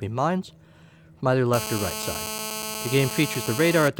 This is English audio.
mines from either left or right side. The game features the radar at the